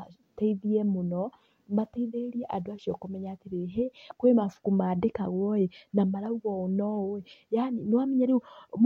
teithie mũno, mateithĩrĩrie andũ acio kũmenya atĩrĩrĩ, hĩ, kwĩ mabuku mandĩkagwo ĩ, namarauga ũũ no ũũ ĩ, yani, nĩwamenya rĩu,